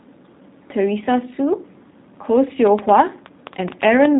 Teresa Hsu Khoo Seow Hwa and Aaron